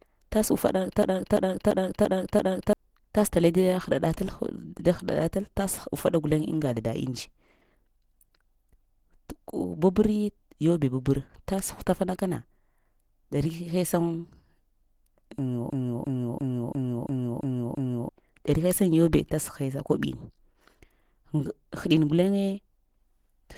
tas ufaɗa tas tas tale da hɗa datal da hɗa ɗatal tas ufaɗa guleŋ aŋ ga dada inji babri yobe babar tas htafana kana dari həisa ŋ-ŋ dari həisa aŋ yobe tas həisa koɓin hɗin guleŋ